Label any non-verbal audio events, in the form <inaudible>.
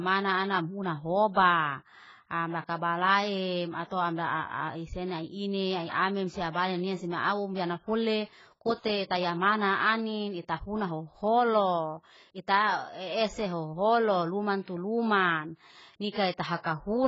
anamuna hoba. Am lakabalaim atau am <hesitation> aisene ai ine, ai ame sea abale nias sima aum yanafole kote tayamana anin ita huna hoholo. Ita <hesitation> ese hoholo. Luman tu luman. Nikai tahaka